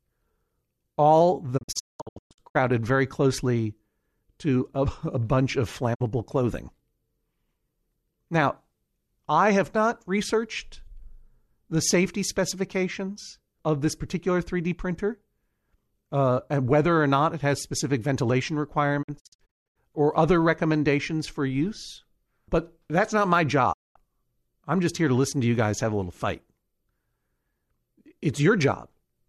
all themselves crowded very closely to a, a, bunch of flammable clothing. Now, I have not researched the safety specifications of this particular 3D printer uh, and whether or not it has specific ventilation requirements or other recommendations for use. But that's not my job. I'm just here to listen to you guys have a little fight. It's your job